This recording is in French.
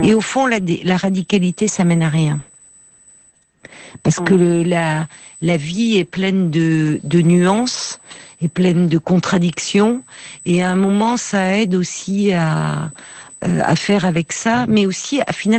Et au fond, la, la radicalité, ça mène à rien parce que mm. la, la vie est pleine de, de nuances, est pleine de contradictions, et à un moment, ça aide aussi à, euh, à faire avec ça, mais aussi à, finalement